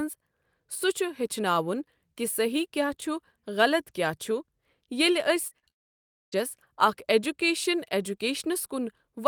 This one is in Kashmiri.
منٛز سُہ چھُ ہٮ۪چھناوُن کہِ صحیٖح کیٛاہ چُھ غلط کیٛاہ چھُ ییٚلہِ أسۍ بَچس اکھ ایجوٗکیشَن ایٚجوٗکیشنَس کُن